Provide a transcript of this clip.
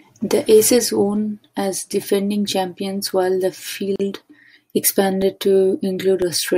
The Aces won as defending champions while the field expanded to include Australia.